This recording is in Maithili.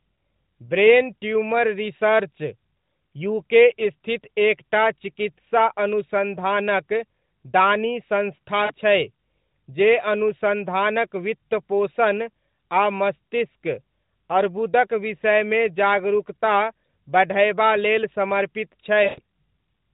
ब्रेन ट्यूमर रिसर्च यूके स्थित एक टा चिकित्सा अनुसन्धानक दानी संस्था छै जे अनुसन्धानक वित्तपोषण आ मस्तिष्क अर्बुदक विषयमे जागरूकता बढ़यबा लेल समर्पित छै।